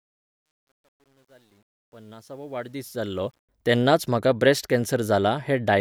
म्हजीं पन्नास वर्सां पूर्ण जाल्लीं, पन्नासावो वाडदीस जाल्लो, तेन्नाच म्हाका ब्रॅस्ट केन्सर जाला हें